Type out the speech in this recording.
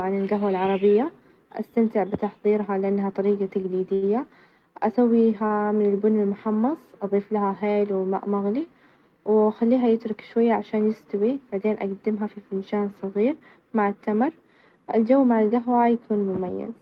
الفنية استمتع فيها؛ لإنها تعكس ثقافات مختلفة، وتعطيك فرصة تشوف ابداعات الفنانين ،كل لوحة تحكي قصة وتخليك تتأمل، وتفكر في المشاعر ،والأفكار اللي وراها.